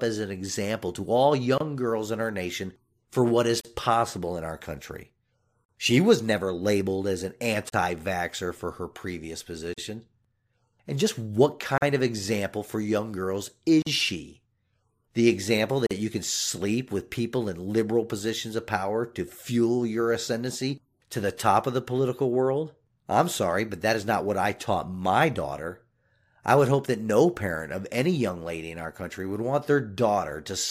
as an example to all young girls in our nation for what is possible in our country. She was never labeled as an anti vaxxer for her previous position. And just what kind of example for young girls is she? the example that you can sleep with people in liberal positions of power to fuel your ascendancy to the top of the political world? I'm sorry, but that is not what I taught my daughter. I would hope that no parent of any young lady in our country would want their daughter to